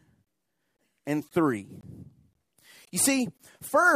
and 3. You see, first,